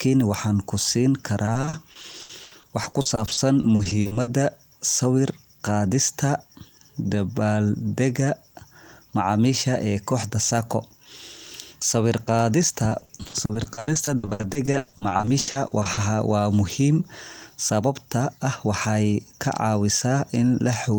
lakin waxaan kusiin karaa wax ku saabsan muhiimada sawir qadista dabaal daga macamisha ee kooxda saaco sawir qadista dabaal daga macamisha waa muhiim sababta oo ah waxeey ka cawisa in la